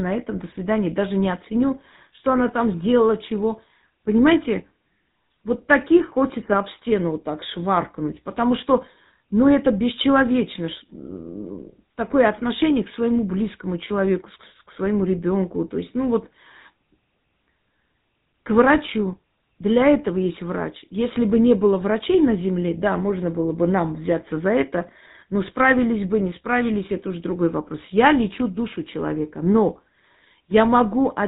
на этом, до свидания. Даже не оценю, что она там сделала, чего. Понимаете? Вот таких хочется об стену вот так шваркнуть, потому что, ну, это бесчеловечно. Э, такое отношение к своему близкому человеку, к своему ребенку. То есть, ну, вот к врачу. Для этого есть врач. Если бы не было врачей на земле, да, можно было бы нам взяться за это – ну справились бы, не справились, это уже другой вопрос. Я лечу душу человека, но я могу